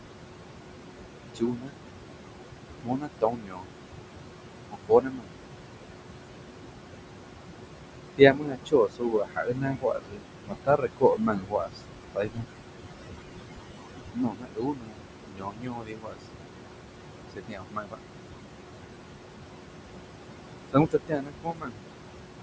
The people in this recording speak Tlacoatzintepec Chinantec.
ziaã mønâ aã choè tsouã áå jaøê jnanà juáhã tsøã manã tahà reã çóhå maùnã juáhãs zaíâ jnanà nonè jnanà uhà nunã nionå guionâ dihâ juáhãs søã zianã óå jmaønã bahâ zuùnâ taã tiánã jnanà çónà